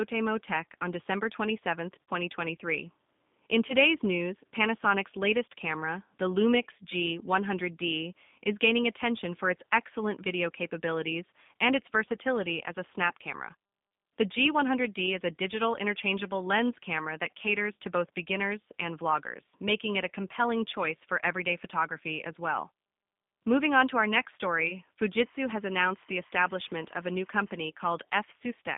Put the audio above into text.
Totemo Tech on December 27, 2023. In today's news, Panasonic's latest camera, the Lumix G100D, is gaining attention for its excellent video capabilities and its versatility as a snap camera. The G100D is a digital interchangeable lens camera that caters to both beginners and vloggers, making it a compelling choice for everyday photography as well. Moving on to our next story, Fujitsu has announced the establishment of a new company called F SUSTECH